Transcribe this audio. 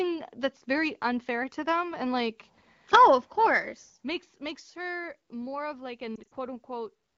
that's very unfair to them and like Oh, of course. Makes makes her more of like an quote unquote